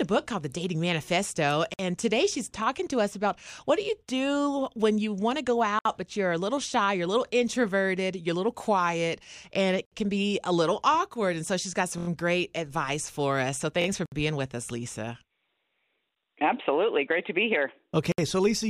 a book called The Dating Manifesto, and today she's talking to us about what do you do when you want to go out, but you're a little shy, you're a little introverted, you're a little quiet, and it can be a little awkward. And so she's got some great advice for us. So thanks for being with us, Lisa. Absolutely. Great to be here. Okay, so Lisa,